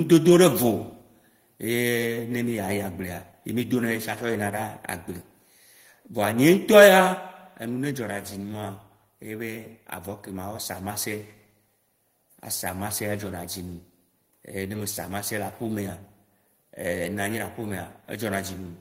nudodo ɖe vo, ye ne mi ya yi agblea ye mi dona ye tsã tsɔ yina ɖe agble. Voa nye ŋtɔ ya, enu yi ne dzɔna dzi nu ŋua, ye nye avɔ ke ma xɔ sa mase, asa masea dzɔ na dzi num, ye ne me sa mase la xɔmea, nanyi ɖe axɔmea, edzɔ na dzi num.